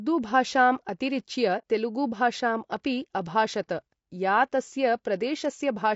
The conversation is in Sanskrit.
उर्दूभाषाम् अतिरिच्य तेलुगुभाषाम् अपि अभाषत, या तस्य प्रदेशस्य